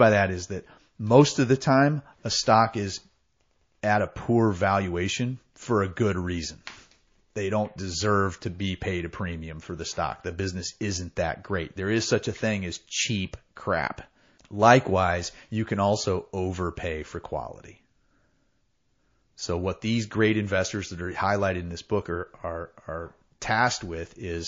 by that is that most of the time, a stock is at a poor valuation for a good reason. They don't deserve to be paid a premium for the stock. The business isn't that great. There is such a thing as cheap crap. Likewise, you can also overpay for quality. So, what these great investors that are highlighted in this book are, are, are tasked with is